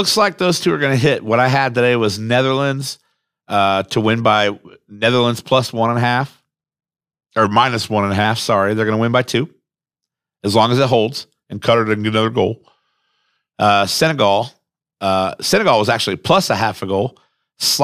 like those two are going to hit. What I had today was Netherlands uh, to win by Netherlands plus one and a half or minus one and a half. Sorry, they're going to win by two as long as it holds and Qatar it not get another goal. Uh, Senegal, uh, Senegal was actually plus a half a goal, slight